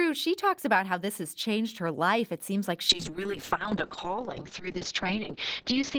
she talks about how this has changed her life. It seems like she's really found a calling through this training. Do you see